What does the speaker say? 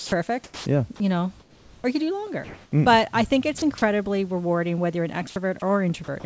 perfect. Yeah. You know, or you could do longer. Mm. But I think it's incredibly rewarding whether you're an extrovert or introvert.